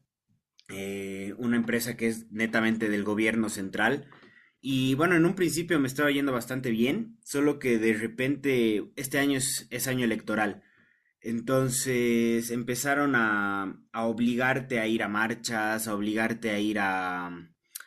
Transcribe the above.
eh, una empresa que es netamente del gobierno central. Y bueno, en un principio me estaba yendo bastante bien, solo que de repente este año es, es año electoral. Entonces empezaron a, a obligarte a ir a marchas, a obligarte a ir a, mm,